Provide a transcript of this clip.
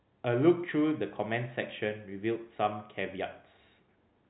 a look through the comments section revealed some caveats